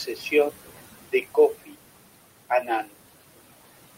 sucesión de Kofi Annan.